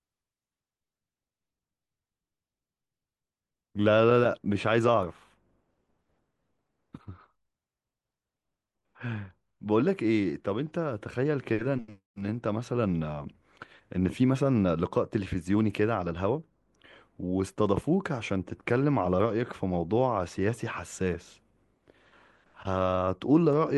لا لا لا مش عايز اعرف بقولك ايه طب انت تخيل كده ان انت مثلا آه، ان في مثلا لقاء تلفزيوني كده على الهوا واستضافوك عشان تتكلم على رأيك في موضوع سياسي حساس هتقول رأيك